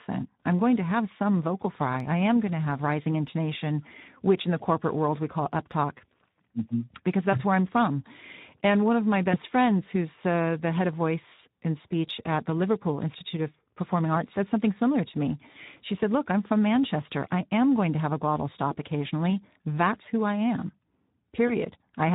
accent. I'm going to have some vocal fry. I am going to have rising intonation, which in the corporate world we call uptalk, mm-hmm. because that's where I'm from. And one of my best friends, who's uh, the head of voice and speech at the Liverpool Institute of Performing Arts, said something similar to me. She said, Look, I'm from Manchester. I am going to have a glottal stop occasionally. That's who I am period. I have